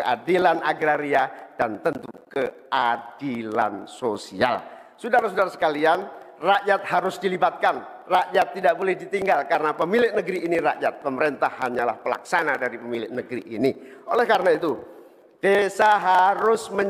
keadilan agraria, dan tentu keadilan sosial. Saudara-saudara sekalian, rakyat harus dilibatkan. Rakyat tidak boleh ditinggal karena pemilik negeri ini rakyat. Pemerintah hanyalah pelaksana dari pemilik negeri ini. Oleh karena itu, desa harus